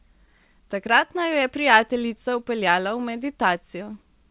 Takrat naju je prijateljica vpeljala v meditacijo.